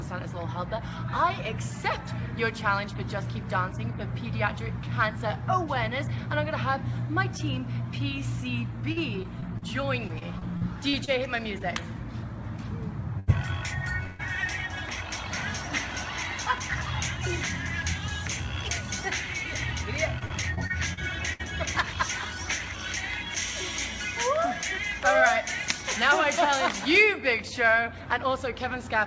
Santa's Little Helper, I accept your challenge for Just Keep Dancing for Pediatric Cancer Awareness, and I'm gonna have my team, PCB, join me. DJ, hit my music. All right, now I you, Big Show, and also Kevin Skaff